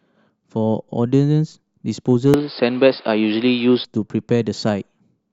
for ordnance disposal sandbags are usually used to prepare the site